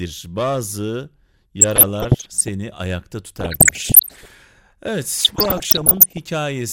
Bazı yaralar seni ayakta tutar demiş. Evet bu akşamın hikayesi